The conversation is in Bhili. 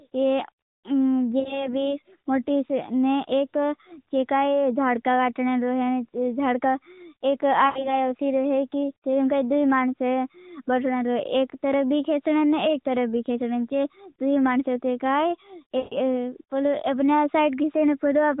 भी मोटली से ने एक चेकाई जाडका काटने रोहे। जाडका एक आरी काई योसी रोहे। कि तेरें काई दूई मानसे बतने रोहे। एक तरबी खेशने ने, एक तरबी खेशने चीज। दूई मानसे ते काई एक पलू अपने साइट किसे ने। पलू